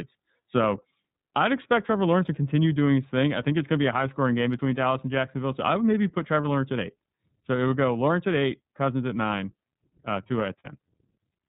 So I'd expect Trevor Lawrence to continue doing his thing. I think it's going to be a high scoring game between Dallas and Jacksonville. So I would maybe put Trevor Lawrence at eight. So it would go Lawrence at eight, Cousins at nine, uh, out of 10.